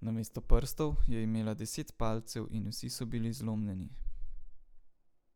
Namesto prstov je imela deset palcev in vsi so bili zlomljeni.